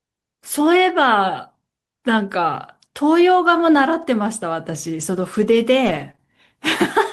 そういえば、なんか、東洋画も習ってました、私。その筆で。